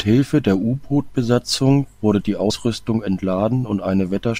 Hilfe der U-Bootbesatzung wurde die Ausrüstung entladen und eine